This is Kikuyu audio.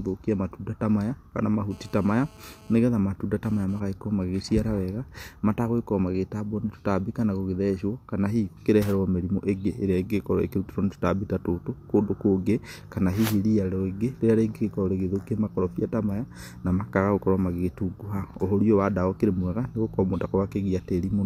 gũthũkia matunda ta maya kana mahuti ta maya, nĩgetha matunda ta maya magagĩkorwo magĩgĩciara wega matagũkorwo magĩgĩtambwo nĩ tũtambi kana gũgĩthecwo, kana hihi gũkĩreherwo mĩrimũ ĩngĩ ĩrĩa ĩngĩkorwo ĩkĩrutĩtwo nĩ tũtambi ta tũtũ kũndũ kũngĩ, kana hihi ria rĩingĩ rĩrĩa rĩngĩkorwo rĩgĩthũkia makorobia ta maya na makaga gũkorwo magĩtunguha, ũhũri ũyũ wa dawa ũkĩrĩ mwega nĩgũkorwo mũndũ ndakoragwo akĩgia tĩri